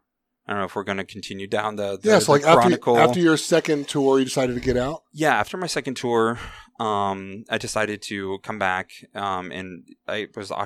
I don't know if we're going to continue down the, the yeah. So the like chronicle. After, after your second tour, you decided to get out. Yeah, after my second tour, um, I decided to come back. Um, and it was